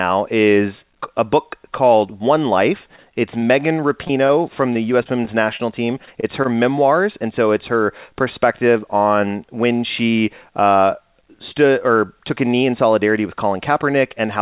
now is a book called One Life. It's Megan Rapinoe from the U.S. women's national team. It's her memoirs, and so it's her perspective on when she uh, stood or took a knee in solidarity with Colin Kaepernick and how